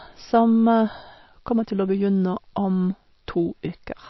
Som kommer til å begynne om to uker.